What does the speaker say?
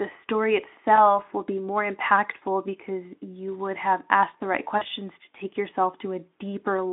the story itself will be more impactful because you would have asked the right questions to take yourself to a deeper